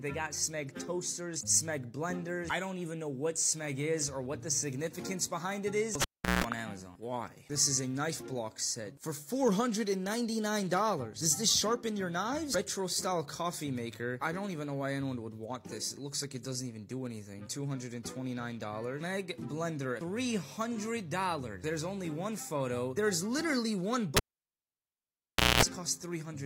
They got Smeg toasters, Smeg blenders. I don't even know what Smeg is or what the significance behind it is. Let's on Amazon. Why? This is a knife block set for $499. Does this sharpen your knives? Retro style coffee maker. I don't even know why anyone would want this. It looks like it doesn't even do anything. $229. Smeg blender, $300. There's only one photo, there's literally one button. this cost